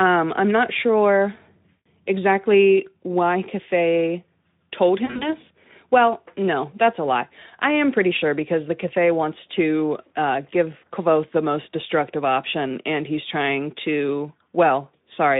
Um, I'm not sure exactly why Cthaeh told him this? Well, no, that's a lie. I am pretty sure because the Cthaeh wants to uh, give Kvothe the most destructive option, and he's trying to. Well, sorry,